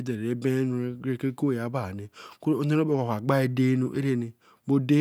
dore baen aǹu eko jaba ni. Oga gba danu eiani. bo den